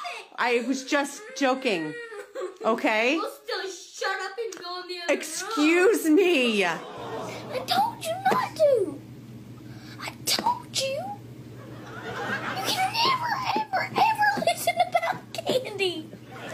I was just joking. Okay? Well, still shut up and go in the other Excuse room. me. Don't you.